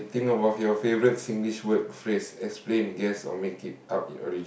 think about your favourite Singlish word phase explain guess of make it up origin